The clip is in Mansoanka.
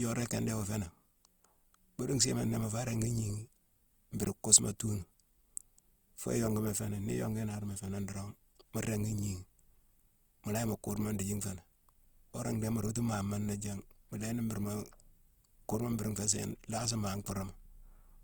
ijoorone ikindé i wo fénang, buude nsiima né, mu fa ringi gniighi mburu kusuma tuunu. Foo iyonguma ifé nangh. Ni iyongu inaarma i fé nangh dorong, mu ringi gniighi. Mu yick mu kurma ndithii nfé ni. Wora ndhééne mu rootu maama nnéjang, mu lééni buru mu kurma mburu nfé sééne, laasi maa nfooroma